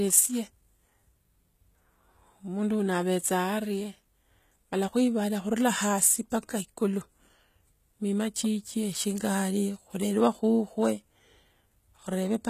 ubarebelisie. Mundu na abecha arie, alakhuibala khulura asi mpaka ikulu. Mima chichwe, shinga ali kilura asi mpaka kukwe. urebe